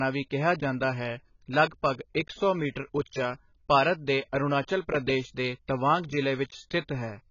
ਵੀ ਕਿਹਾ ਜਾਂਦਾ ਹੈ, ਲਗਭਗ ਇੱਕ ਸੌ ਮੀਟਰ ਉੱਚਾ, ਭਾਰਤ ਦੇ ਅਰੁਣਾਚਲ ਪ੍ਰਦੇਸ਼ ਦੇ ਤਵਾਂਗ ਜ਼ਿਲ੍ਹੇ ਵਿੱਚ ਸਥਿਤ ਹੈ।